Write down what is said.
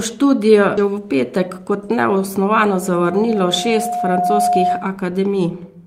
študijo že v petek kot neosnovano zavrnilo šest francoskih akademij.